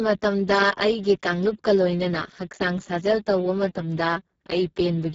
ꯃꯇꯝꯗ ꯑꯩꯒꯤ ꯀꯥꯡꯂꯨꯞꯀ ꯂꯣꯏꯅꯅ ꯍꯛꯆꯥꯡ ꯁꯥꯖꯦꯜ ꯇꯧꯕ ꯃꯇꯝꯗ ꯑꯩ ꯄꯦꯟꯕꯒꯤ